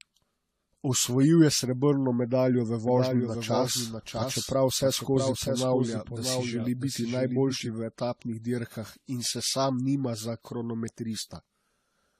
Osvojil je srebrno medaljo v vožnji na čas, pa čeprav vseskozi ponavlja, da si želi biti najboljši v etapnih dirkah in se sam nima za kronometrista.